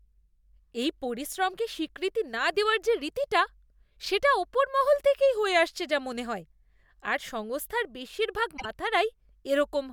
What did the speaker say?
এই পরিশ্রমকে স্বীকৃতি না দেওয়ার যে রীতিটা সেটা ওপর মহল থেকেই হয়ে আসছে যা মনে হয় আর সংস্থার বেশিরভাগ মাথারাই এরকম